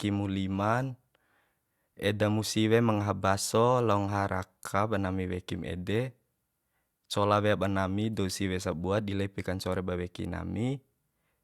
mu liman eda mu siwe ma ngaha baso lao ngaha raka ba nami wekim ede cola wea ba nami dou siwe sabua di lepi kancore ba weki nami